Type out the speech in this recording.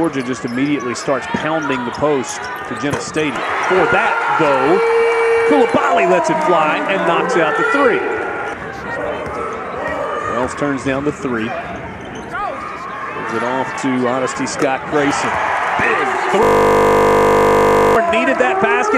Georgia just immediately starts pounding the post to Jenna Staiti. For that, though, Coulibaly lets it fly and knocks out the three. Wells turns down the three. Gives it off to Honesty Scott Grayson. Big three Auburn needed that basket.